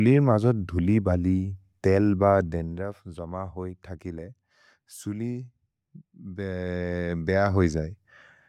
सुलिर् मज धुलि बलि, तेल् ब देन्द्र जम होइ थकिले, सुलि बेअ होइ जै।